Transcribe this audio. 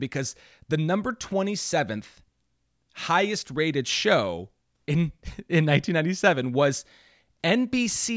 because the number 27th highest rated show in in 1997 was NBC